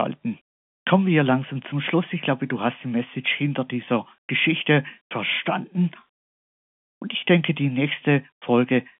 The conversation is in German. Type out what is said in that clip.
gestalten kommen wir langsam zum Schluss. Ich glaube, du hast die Message hinter dieser Geschichte verstanden. Und ich denke, die nächste Folge